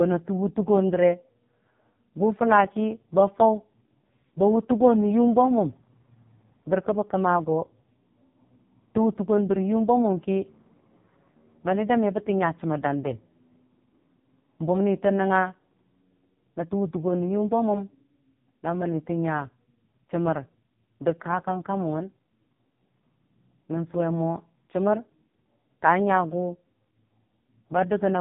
na tə wʊ tugən gəre gʊfʊlla ki ba fau ba wʊtʊgon də yʊm ba mʊ bərki bə kəmma go tə wʊtə gonbe rə yʊmba mʊm ki baliida me bə tə nya chəmmər dənde bʊmitə nəngnga natə wʊtəgon də yʊmba mʊm na mənni tə nya chəmmər də ka kang ka mʊwʊng mən sʊwe ma chəmmər ka nyagʊ bu dəkgənn a